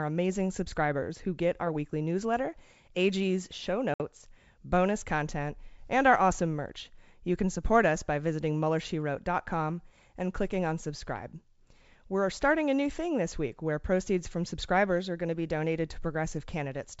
amazing subscribers who get our weekly newsletter, AG's show notes, bonus content, and our awesome merch. You can support us by visiting MuellerSheWrote.com and clicking on subscribe. We're starting a new thing this week where proceeds from subscribers are going to be donated to progressive candidates